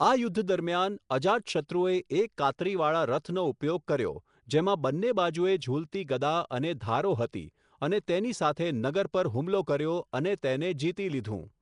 આ યુદ્ધ દરમિયાન, અજાતશત્રુએ એક કાતરીવાળા રથનો ઉપયોગ કર્યો, જેમાં બંને બાજુએ ઝૂલતી ગદા અને ધારો હતી અને તેની સાથે નગર પર હુમલો કર્યો અને તેને જીતી લીધું.